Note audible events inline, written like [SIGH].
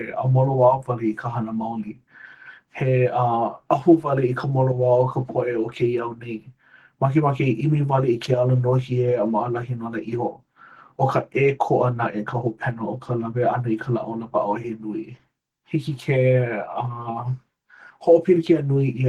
a moloā wale i ka hana maoli. He [HESITATION] uh ʻahu wale i ka moloā o ka poʻe o kēia au nei. Makemake e ʻimi wale i ke ala nōhie a maʻalahi nona iho. ʻO ka ʻēkoʻa naʻe ka hopena o ka lawe ʻana i ka lāʻau lapaʻau he nui. Hiki ke [HESITATION] uh hoʻopilikia nui ʻia